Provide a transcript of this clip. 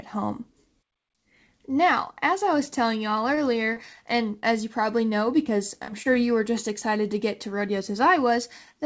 at home. Now, as I was telling y'all earlier, and as you probably know because I'm sure you were just excited to get to rodeos as I was,